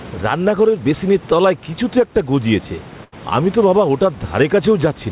রান্নাঘরের বেসিনের তলায় কিছু তো একটা গজিয়েছে। আমি তো বাবা ওটার ধারেকাছেও যাচ্ছি